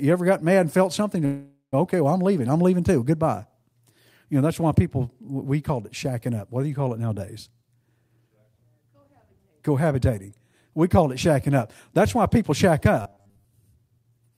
you ever got mad and felt something? Okay, well, I'm leaving. I'm leaving too. Goodbye. You know, that's why people, we called it shacking up. What do you call it nowadays? Cohabitating. Cohabitating. We called it shacking up. That's why people shack up.